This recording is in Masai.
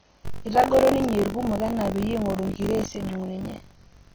Itang'oro ninye irkumok enaa peyie eishoru Gires ejung' ninye